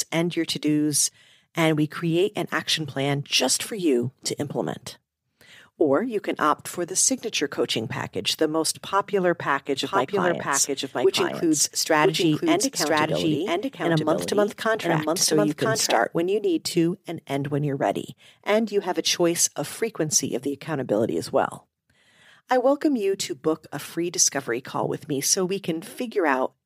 and your to dos, and we create an action plan just for you to implement. Or you can opt for the signature coaching package, the most popular package of my clients, which includes strategy and accountability in a month to month contract. So you can start when you need to and end when you're ready. And you have a choice of frequency of the accountability as well. I welcome you to book a free discovery call with me so we can figure out